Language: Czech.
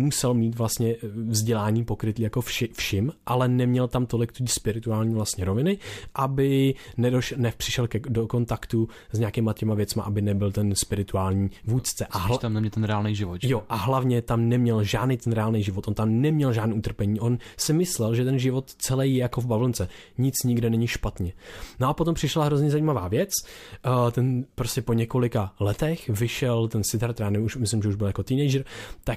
musel mít vlastně eh, vzdělání pokrytý jako vši, všim, ale neměl tam tolik tu spirituální vlastně roviny, aby nedoš, nepřišel ke, do kontaktu s nějakýma těma věcma, aby nebyl ten spirituální vůdce. A hla... tam neměl ten reálný život. Že? Jo, a hlavně tam neměl žádný ten reálný život, on tam neměl žádný utrpení, on si myslel, že ten život celý je jako v bavlnce, nic nikde není špatný špatně. No a potom přišla hrozně zajímavá věc, eh, ten prostě po několika letech vyšel ten Siddhartha, nevím, už, myslím, že už byl jako teenager,